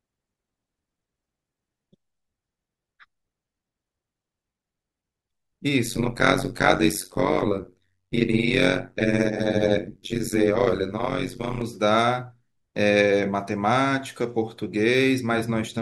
Isso, no caso, cada escola iria eh, dizer, olha, nós vamos dar eh, matemática, português, mas nós